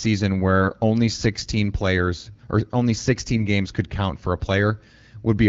season where only 16 players or only 16 games could count for a player would be